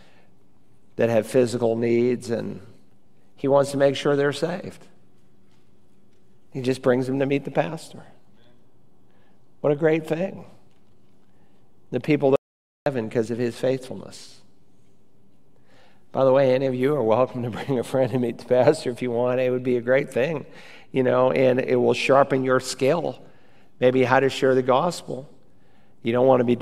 that have physical needs and he wants to make sure they're saved. He just brings them to meet the pastor. What a great thing. The people that heaven because of his faithfulness. By the way, any of you are welcome to bring a friend to meet the pastor if you want. It would be a great thing, you know, and it will sharpen your skill, maybe how to share the gospel. You don't want to be